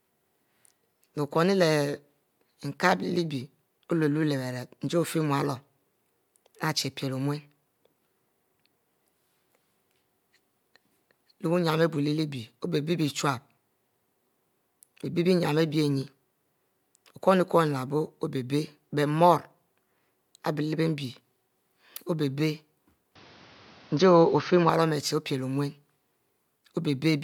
leh okinn leh ekiep leh bie oluie leh bierp njie ofie mualuom ari chie | piele ornen leh nyian ari bie leh bie obie tubep bie bie be-nyiam ari bie nyin abe ninne okuin-kum leh abiuo obie-bie bie morri ari bie leh binne obieh bie njie ofie mialuum ari chie ornin obie-bie ari